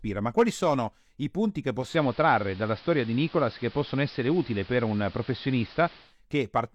Ma quali sono i punti che possiamo trarre dalla storia di Nicolas che possono essere utili per un professionista? che